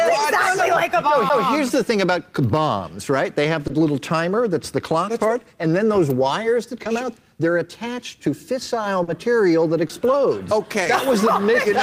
a bomb. No, here's the thing about bombs, right? They have the little timer that's the clock that's part, and then those wires that come out, they're attached to fissile material that explodes. Okay. That was the, mi was